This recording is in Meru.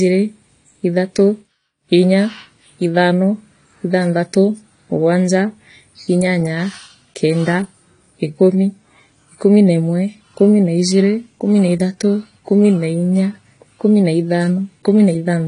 ijiri ithatu inya ithano ithanthatu mugwanja inyanya kenda ikumi ikumi neemwe ikumi naijiri ikumi naithatu ikumi nainya ikumi naithano ikumi naithanthatu